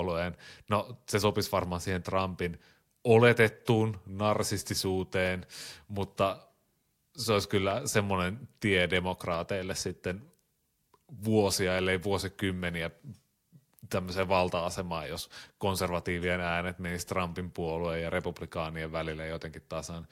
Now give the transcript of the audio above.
puolueen. No se sopisi varmaan siihen Trumpin oletettuun narsistisuuteen, mutta se olisi kyllä semmoinen tie demokraateille sitten vuosia, ellei vuosikymmeniä tämmöiseen valta-asemaan, jos konservatiivien äänet menisivät Trumpin puolueen ja republikaanien välille jotenkin tasan.